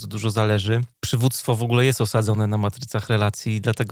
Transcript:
dużo zależy. Przywództwo w ogóle jest osadzone na matrycach relacji, dlatego